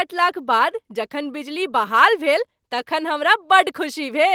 कटलाक बाद जखन बिजली बहाल भेल तखन हमरा बड्ड खुशी भेल।।